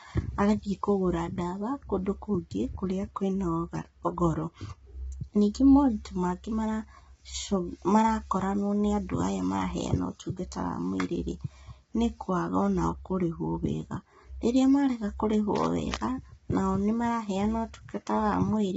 agathiĩ kũgũra ndawa kũndũ kũngĩ kũrĩa kwĩna ũga goro, ningĩ moritũ mangĩ maracũ marakorwo na andũ aya maraheana ũtungata wa mwĩrĩ rĩ, nĩ kwaga onao kũrĩhwo wega, rĩrĩa marega kũrĩhwo wega, nao nĩmaraheana ũtungata wa mwĩrĩ,